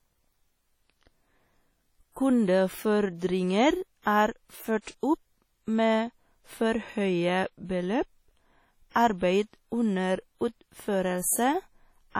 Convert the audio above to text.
Kundefordringer er ført opp med for høye beløp, arbeid under utførelse